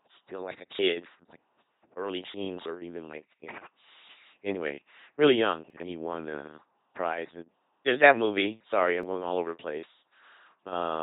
still like a kid, like early teens or even like yeah. Anyway, really young and he won a prize and there's that movie. Sorry, I'm going all over the place.